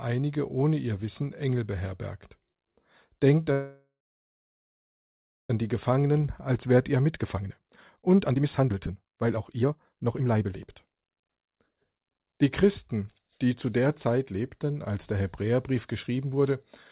einige ohne ihr Wissen Engel beherbergt. Denkt an die Gefangenen, als wärt ihr Mitgefangene, und an die Misshandelten, weil auch ihr noch im Leibe lebt. Die Christen die zu der Zeit lebten, als der Hebräerbrief geschrieben wurde,